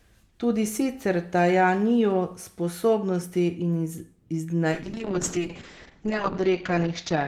Tudi sicer Tajaniju sposobnosti in iznajdljivosti ne odreka nihče.